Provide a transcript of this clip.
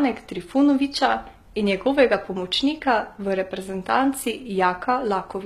Trifunovića in njegovega pomočnika v reprezentanci Jaka